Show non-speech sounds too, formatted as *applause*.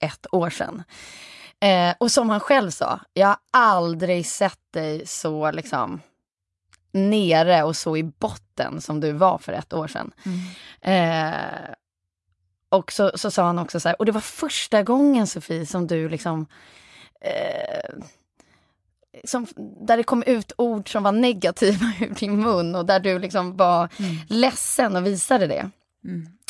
ett år sedan. Eh, och som han själv sa, jag har aldrig sett dig så liksom nere och så i botten som du var för ett år sedan. Mm. Eh, och så, så sa han också så här, och det var första gången Sofie som du liksom eh, som, där det kom ut ord som var negativa ur *laughs* din mun och där du liksom var mm. ledsen och visade det. Mm.